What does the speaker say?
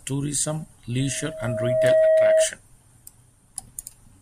tourism, leisure and retail attraction.